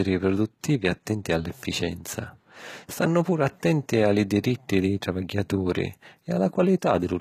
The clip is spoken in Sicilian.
produttivi e attenti a l'efficenza. Stannu puru attenti a li diritti di li travagghiaturi e a la qualità di lu